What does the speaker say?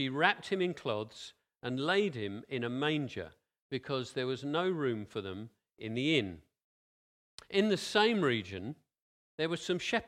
wrapped him in cloths and laid him in a manger, because there was no room for them in the inn. In the same region, there were some shepherds